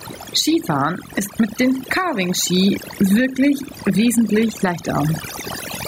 Skifahren ist mit den Carving-Ski wirklich wesentlich leichter.